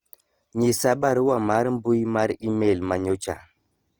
nyisa barua mar mbui mar email manyocha